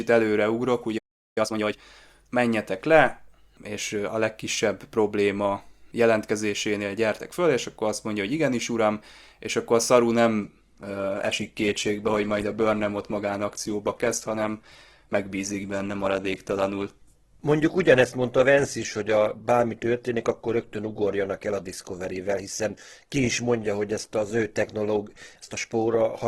előre ugrok, ugye azt mondja, hogy menjetek le, és a legkisebb probléma jelentkezésénél gyertek föl, és akkor azt mondja, hogy igenis uram, és akkor a szarú nem esik kétségbe, hogy majd a Burnham ott magánakcióba kezd, hanem megbízik benne maradéktalanul. Mondjuk ugyanezt mondta Vence is, hogy a bármi történik, akkor rögtön ugorjanak el a Discovery-vel, hiszen ki is mondja, hogy ezt az ő technológ, ezt a spóra